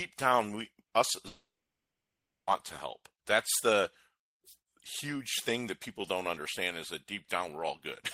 deep down, we, us want to help. That's the huge thing that people don't understand is that deep down, we're all good.